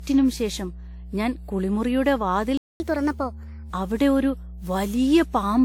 കാറ്റിനും ശേഷം ഞാൻ കുളിമുറിയുടെ വാതിൽ തുറന്നപ്പോ അവിടെ ഒരു വലിയ പാമ്പ്.